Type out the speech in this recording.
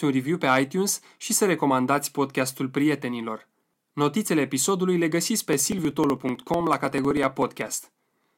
un review pe iTunes și să recomandați podcastul prietenilor. Notițele episodului le găsiți pe silviutolu.com la categoria podcast.